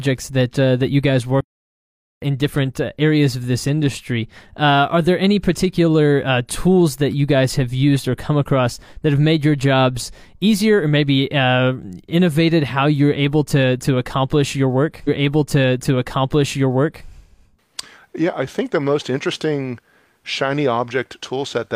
projects that uh, that you guys work in different uh, areas of this industry, uh, are there any particular uh, tools that you guys have used or come across that have made your jobs easier or maybe uh, innovated how you're able to to accomplish your work? Yeah, I think the most interesting shiny object tool set that